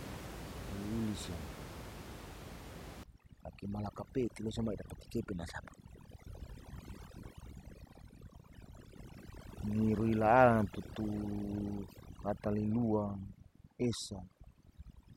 Uliuli siam lakimalaka peti lesimai dapeti kepin'a sampe, nini reola'an tutu hatale lua esa